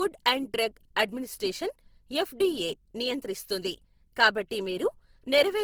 food and Drug Administration, FDA, నియంత్రిస్తుంది, కాబట్టి మీరు